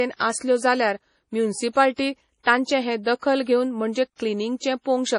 आसल्यो जाल्यार मुन्सिपाल्टी ताचें हे दखल घेवन म्हणजे क्लिनिंगचें पोंग